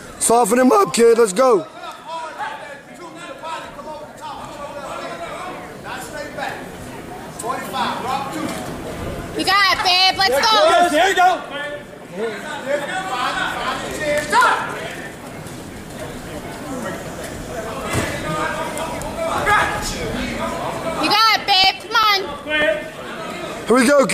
Soften him up, kid. Let's go. Let's go. Yes, there you go. Stop. You got it, babe. Come on. Here we go,